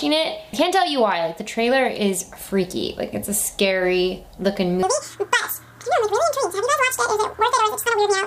it. I can't tell you why, like the trailer is freaky. Like it's a scary looking movie, but I don't know, I'm like really intrigued. Have you guys watched it? Is it worth it or is it just gonna weird me out?